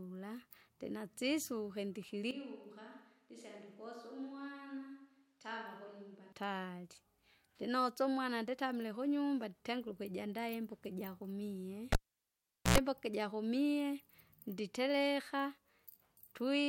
ndinatsisuke ndikiliuka, ndisya ndikosu umwana, tama kunyumba tari. Ndinoso umwana nditamile kunyumba nditengure ukwjandaa imbuka ijakumie, imboka ijakumie nditereha,